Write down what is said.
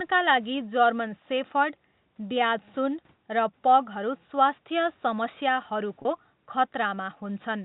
लागि, German shepherd, dachshund र पगहरू स्वास्थ्य समस्याहरूको खतरामा हुन्छन्।